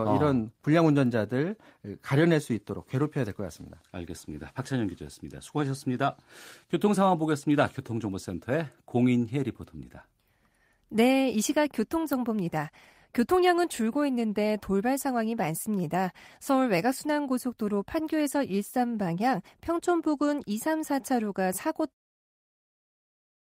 어. 이런 불량 운전자들 가려낼 수 있도록 괴롭혀야 될 것 같습니다. 알겠습니다. 박찬영 기자였습니다. 수고하셨습니다. 교통 상황 보겠습니다. 교통정보센터의 공인혜 리포터입니다. 네, 이 시각 교통정보입니다. 교통량은 줄고 있는데 돌발 상황이 많습니다. 서울 외곽순환고속도로 판교에서 일산 방향 평촌 부근 2, 3, 4차로가 사고 때문에 막혀 있는데요.